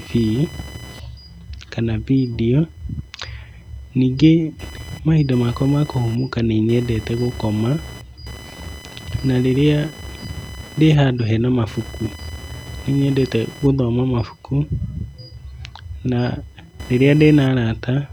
tibii kana video. Nyingĩ mahinda makwa ma kũhumũka nĩnyendete gũkoma na rĩrĩa ndĩhandũ hena mabuku, nĩnyendete gũthoma mabuku. Na rĩrĩa ndĩna arata